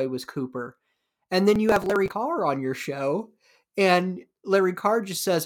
was Cooper. And then you have Larry Carr on your show. And Larry Carr just says,